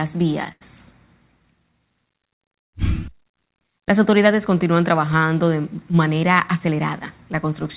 las vías. Las autoridades continúan trabajando de manera acelerada la construcción